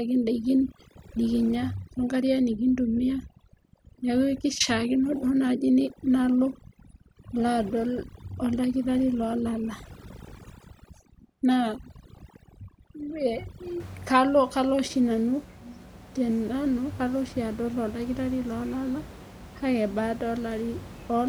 idaikin nikinyia onkariak nikintumia. neeku kishaakino duoo naaji nalo alo adol oldakitari loolala. naa kalo oshi nanu tenanu, kalo oshi adol oldakitari loo lala. kake baada